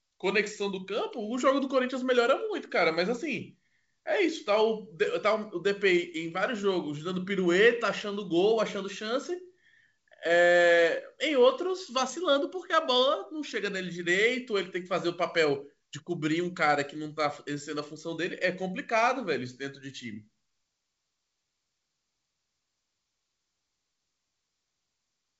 conexão do campo, o jogo do Corinthians melhora muito, cara. Mas assim, é isso. Tá o, D- tá o DPI em vários jogos dando pirueta, achando gol, achando chance. É, em outros, vacilando porque a bola não chega nele direito, ele tem que fazer o papel de cobrir um cara que não tá exercendo a função dele. É complicado, velho, isso dentro de time.